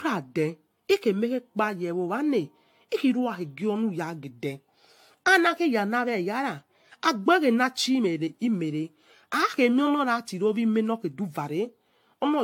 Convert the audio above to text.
lurade orkia ayaikpa ghue ye owale lkhiyohigede. Ala yola eyara agbogelashi eniere, aige moimoti orghue duvare oloya